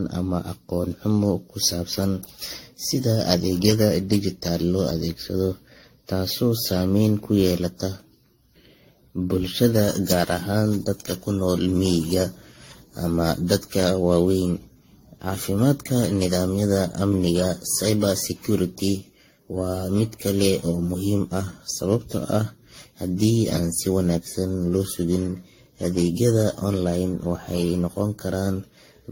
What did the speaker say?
ama aqoon xumo ku saabsan sida adeegyada digitalcs] loo adeegsado, taasoo saamayn ku yeelata bulshada gaar ahaan dadka ku nool miyiga ama dadka waaweyn. Caafimaadka nidaamyada amniga cyber security waa mid kale oo muhiim ah, sababtoo ah haddii aan si wanaagsan loo sugin, adeegyada online waxay noqon karaan